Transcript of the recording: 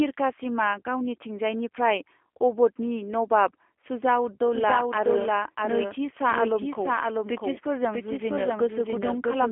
कासिमा गावनिथिंजायनिफ्राय अव'धनि नवाब शुजा उद दौला आरो नैथि शाह आलमखौ ब्रिटिशफोरजों जुजिनो गोसोगुदुं